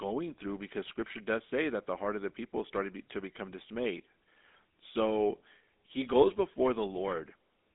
going through because scripture does say that the heart of the people started be, to become dismayed. So he goes before the Lord